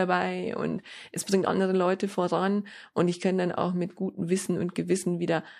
dabei und es bringt andere Leute voran und ich kann dann auch mit gutem Wissen und Gewissen wieder